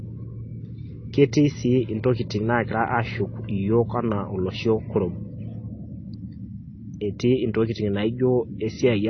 ketii sii ntokitin naagira aashuk iyiok enaa olosho kurum. Etii ntokitin naijo esiai e